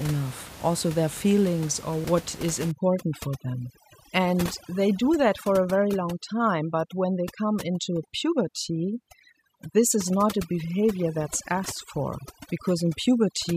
enough, also their feelings or what is important for them. And they do that for a very long time, but when they come into puberty, this is not a behavior that's asked for because in puberty